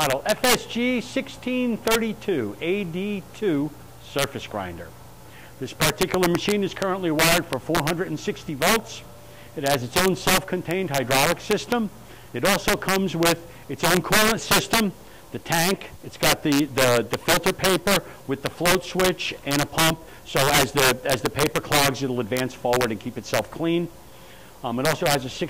model FSG 1632 AD2 surface grinder. This particular machine is currently wired for 460 volts. It has its own self-contained hydraulic system. It also comes with its own coolant system, the tank, it's got the, the, the filter paper with the float switch and a pump. So as the, as the paper clogs, it'll advance forward and keep itself clean. Um, it also has a